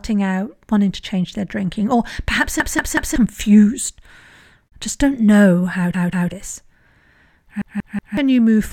out wanting to change their drinking, or perhaps you're just confused, just don't know how to do this, right? How can you move